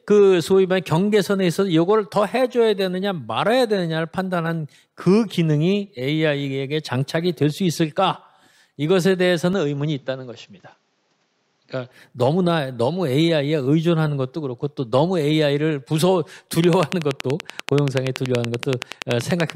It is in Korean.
그 소위 말 경계선에 있어서 이거더 해줘야 되느냐 말아야 되느냐를 판단한 그 기능이 AI에게 장착이 될 수 있을까? 이것에 대해서는 의문이 있다는 것입니다. 그러니까 너무나 너무 AI에 의존하는 것도 그렇고 또 너무 AI를 부서 두려워하는 것도 고용상에 그 두려워하는 것도 어, 생각해